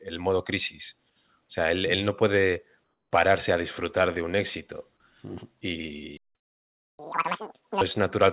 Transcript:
eh, modo crisis. O sea, él, no puede pararse a disfrutar de un éxito y, o a tomarse, no es natural